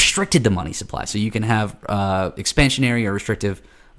restricted the money supply, so you can have uh, expansionary or restrictive